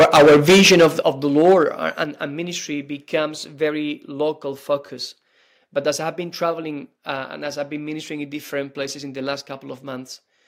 our vision of, of the Lord and, and ministry becomes very local focus. But as I've been traveling uh, and as I've been ministering in different places in the last couple of months,